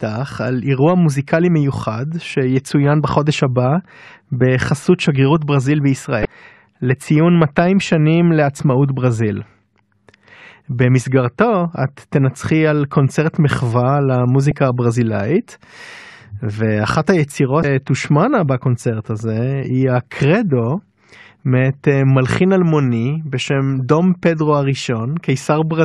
איתך על אירוע מוזיקלי מיוחד שיצוין בחודש הבא בחסות שגרירות ברזיל בישראל לציון 200 שנים לעצמאות ברזיל. במסגרתו את תנצחי על קונצרט מחווה למוזיקה הברזילאית ואחת היצירות שתושמענה בקונצרט הזה היא הקרדו מאת אה, מלחין אלמוני בשם דום פדרו הראשון, קיסר